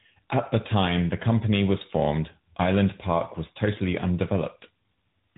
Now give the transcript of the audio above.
At the time the company was formed, Island Park was totally undeveloped.